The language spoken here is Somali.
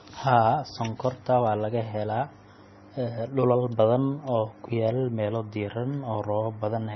Haa, sonkorta waxaa laga helaa dhulal badan oo ku yaal meelo diiran oo roobab badan